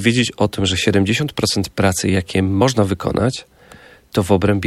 wiedzieć o tym, że 70% pracy, jakie można wykonać, to w obrębie